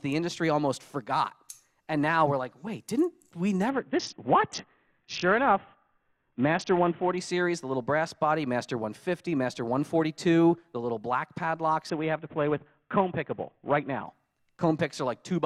the industry almost forgot. And now we're like, wait, didn't we never, this, what? Sure enough, Master 140 series, the little brass body, Master 150, Master 142, the little black padlocks that we have to play with, comb pickable right now. Comb picks are like two